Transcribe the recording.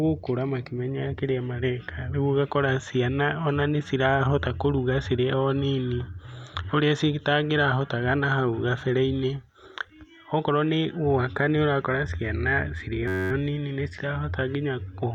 gũkũra makĩmenyaga kĩrĩa mareka, rĩu ũgakora ciana ona nĩ cirahota kũruga cirĩ o nini, ũrĩa citangirahotaga nahau gabere-inĩ. Okorwo nĩ gwaka nĩ ũrakora ciana cirĩ o nini nĩ cirahota nginya